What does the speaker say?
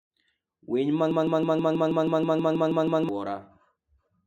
Winy alwora.